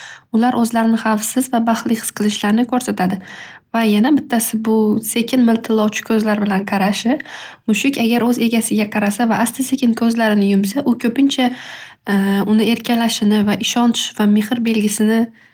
ular o'zlarini xavfsiz va baxtli his qilishlarini ko'rsatadi. Va yana bittasi bu sekin miltillovchi ko'zlar bilan qarashi. Mushuk agar o'z egasiga qarasa va asta sekin ko'zlarini yumsa u ko'pincha erkalashini va ishonch va mehr belgisini